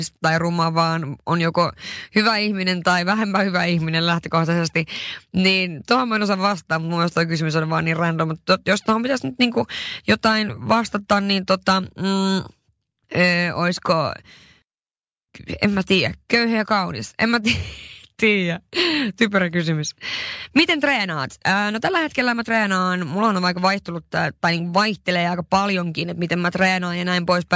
tai ruma, vaan on joko hyvä ihminen tai vähemmän hyvä ihminen lähtökohtaisesti. Niin tuohon mä en osaa vastata mutta mun mielestä toi kysymys on vaan niin random. Mutta jos tuohon pitäisi nyt niinku jotain vastata, niin tota, mm, öö, oisko, en mä tiedä, köyhä ja kaunis, en mä tiedä tiedä. Typerä kysymys. Miten treenaat? no tällä hetkellä mä treenaan, mulla on aika vaihtunut, tai niin vaihtelee aika paljonkin, että miten mä treenaan ja näin poispäin,